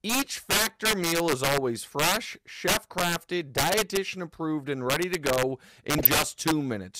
Each Factor meal is always fresh, chef crafted, dietitian approved, and ready to go in just two minutes.